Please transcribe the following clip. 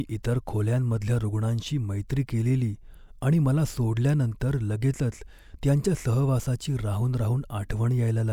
इतर खोल्यांमधल्या रूग्णांशी मैत्री केलेली आणि मला सोडल्यानंतर लगेचच त्यांच्या सहवासाची राहून राहून आठवण यायला